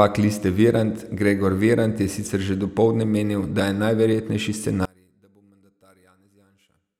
Liste Virant Gregor Virant je sicer že dopoldne menil, da je najverjetnejši scenarij, da bo mandatar Janez Janša.